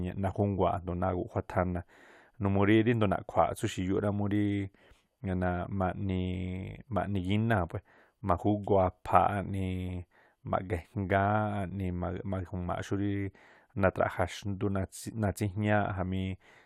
najunguaaꞌ a̱ndo̱o náa̱ guꞌjuá thana numuu rí ríndo̱o naꞌkhuaaꞌ tsú xi̱yúꞌ rá, naa ma̱ꞌniiꞌ maꞌni gínáa̱ puée̱ majúgoo aphaaꞌ áꞌnii, ma̱ꞌga ejngáá áꞌnii̱, ma̱ju̱ma̱a̱ xú natraꞌja̱ xndú náa̱ tss tsíñááꞌ jamí